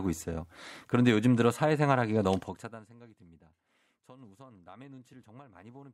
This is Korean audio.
있어요. 그런데 요즘 들어 사회생활 하기가 너무 벅차다는 생각이 듭니다. 저는 우선 남의 눈치를 정말 많이 보는